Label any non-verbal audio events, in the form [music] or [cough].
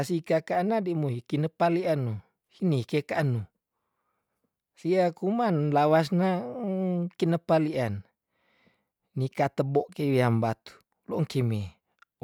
kasi kaka an na de muhi kinep pali an no, hine ke ka an no, sia kuman lawas nge [hesitation] kine palian nika tebo ke wiam batu lo ong ke me